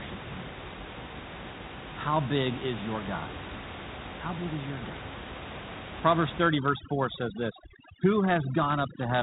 worship him. How big is your God? How big is your God? Proverbs 30, verse 4 says this Who has gone up to heaven